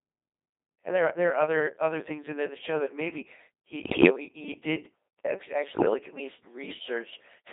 and there are, there are other other things in there that show that maybe he he, he did actually like at least research